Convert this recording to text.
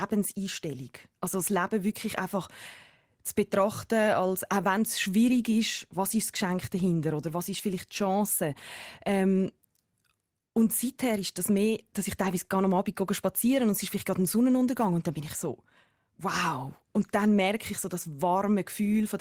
Lebenseinstellung. Also das Leben wirklich einfach zu betrachten, als auch wenn es schwierig ist, was ist das Geschenk dahinter oder was ist vielleicht die Chance. Ähm, und seither ist das mehr, dass ich teilweise gar am Abend gehe spazieren und es ist vielleicht gerade ein Sonnenuntergang und dann bin ich so, wow. Und dann merke ich so das warme Gefühl von